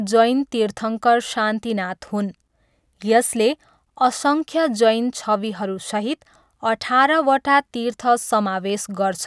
जैन तीर्थङ्कर शान्तिनाथ हुन्, यसले असङ्ख्य जैन छविहरूसहित अठारवटा तीर्थ समावेश गर्छ।